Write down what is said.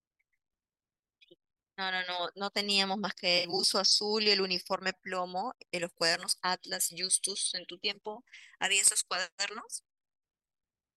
No, no, no, no teníamos más que el buzo azul y el uniforme plomo, eh, los cuadernos Atlas, Justus, en tu tiempo, ¿había esos cuadernos?